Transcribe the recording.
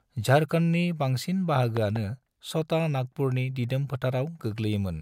झारखंडनि बांसिन बाहागोआनो छोटा नागपुरनि दिदोम फोथाराव गोग्लैयोमोन।